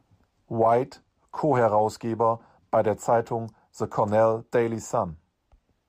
White Co-Herausgeber bei der Zeitung "The Cornell Daily Sun".